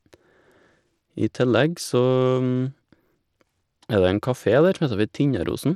I tillegg så er det en kafé der, som heter for Tinnarosen.